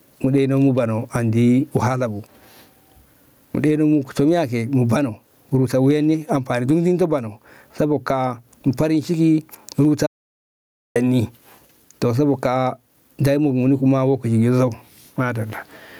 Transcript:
mu ɗeinon mu bano andi wahala bu mu hute mu kute miya ke ruta wuyanni amfani duk rinko bano sabo kaa'a mu farinciki ruta takanni to sabo kaa'a Deyi mok mu ni so zau.